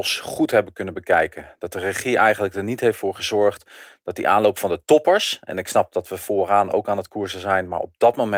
bos goed hebben kunnen bekijken. Dat de regie eigenlijk er niet heeft voor gezorgd dat die aanloop van de toppers. En ik snap dat we vooraan ook aan het koersen zijn. Maar op dat moment